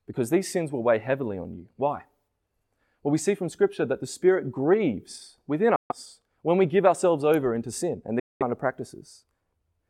because these sins will weigh heavily on you. Why? Well, we see from Scripture that the Spirit grieves within us when we give ourselves over into sin and kind of practices.